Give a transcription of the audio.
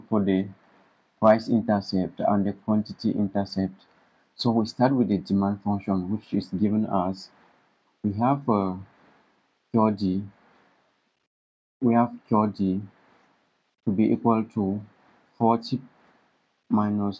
for the price intercept and the quantity intercept. So we start with the demand function, which is given as we have uh, QD, we have QD to be equal to 40 minus